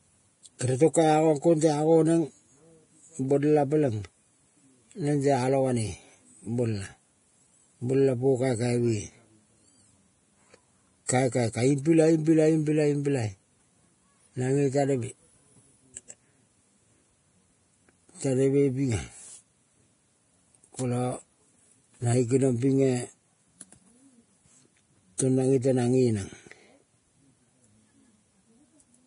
Kere tong ka angang kong tea ginning bonela peleng neng tealong banoi bola. Bola po kakei mea kakai kaing pilai, ing pilai, ing pilai, ing pilai nang taneme. Taneme ipine. Kola nae keniong ping tong nanga tenang nge neng